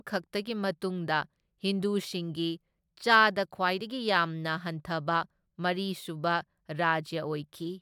ꯈꯛꯇꯒꯤ ꯃꯇꯨꯡꯗ ꯍꯤꯟꯗꯨꯁꯤꯡꯒꯤ ꯆꯥꯗꯥ ꯈ꯭ꯋꯥꯏꯗꯒꯤ ꯌꯥꯝꯅ ꯍꯟꯊꯕ ꯃꯔꯤꯁꯨꯕ ꯔꯥꯖ꯭ꯌ ꯑꯣꯏꯈꯤ꯫